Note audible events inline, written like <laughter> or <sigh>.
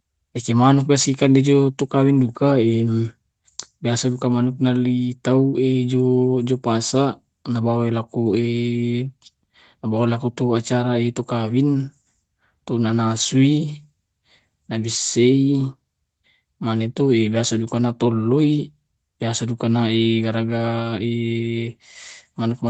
eki manuk biasa ki na kande tau joto kawing duka e <hesitation> biasa duka manuk na alli tau e jo jo pasa na bawakki la ku <hesitation> na bawa laku to ko acara itu kawin tu na nasui, na bissai, mane tu biasa duka na tolloi, biasa duka na <hesitation> garaga <hesitation> manuk